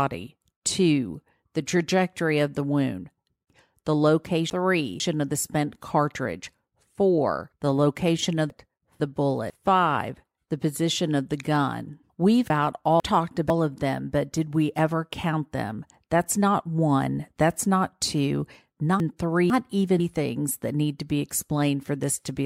body. Two, the trajectory of the wound. Three, the location of the spent cartridge. Four, the location of the bullet. Five, the position of the gun. We've talked about all of them, but did we ever count them? That's not one, that's not two, not even three things that need to be explained for this to be